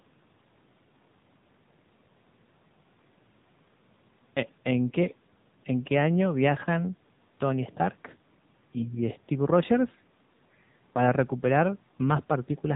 Eh, ¿En qué, en qué año viajan Tony Stark y Steve Rogers para recuperar más partículas